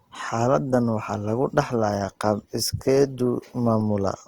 Xaaladdan waxaa lagu dhaxlayaa qaab iskeed u maamula